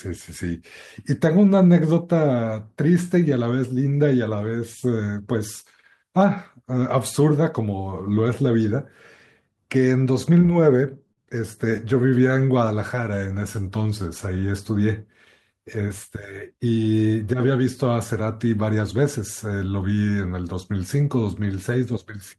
sí, sí, sí. Y tengo una anécdota triste y a la vez linda y a la vez, eh, pues, ah, eh, absurda como lo es la vida, que en 2009, este, yo vivía en Guadalajara en ese entonces, ahí estudié, este, y ya había visto a Cerati varias veces, eh, lo vi en el dos mil cinco, dos mil seis, dos mil cinco,